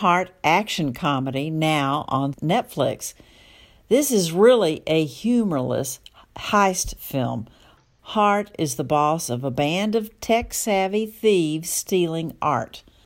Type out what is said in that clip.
Hart action comedy now on Netflix. This is really a humorless heist film. Hart is the boss of a band of tech savvy thieves stealing art.